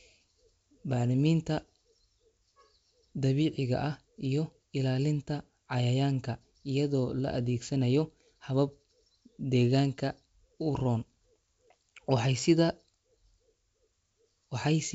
baxriminta dabiciga ah iyo ilalinta cayayanka iyadho la adhegsanayo habab deganka uron, waxee